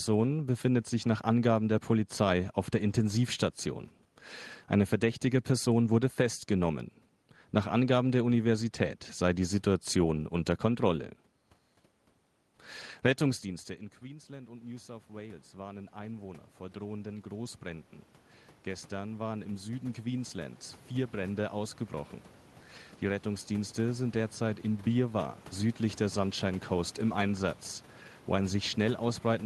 Person befindet sich nach Angaben der Polizei auf der Intensivstation. Eine verdächtige Person wurde festgenommen. Nach Angaben der Universität sei die Situation unter Kontrolle. Rettungsdienste in Queensland und New South Wales warnen Einwohner vor drohenden Großbränden. Gestern waren im Süden Queenslands vier Brände ausgebrochen. Die Rettungsdienste sind derzeit in Birwa, südlich der Sunshine Coast, im Einsatz, wo ein sich schnell ausbreitendes